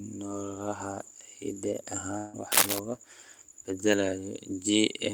noolaha hidde ahaan wax laga beddelay